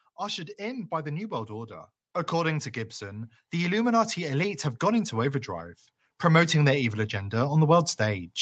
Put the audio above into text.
ushered in by the New World Order. According to Gibson, the Illuminati elite have gone into overdrive, promoting their evil agenda on the world stage,